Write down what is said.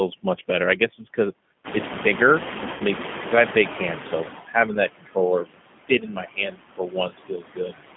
much better. I guess it's because it's bigger. It makes because I have big hands, so having that controller fit in my hands for once feels good.